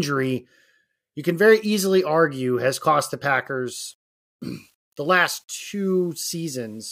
injury you can very easily argue has cost the Packers the last two seasons.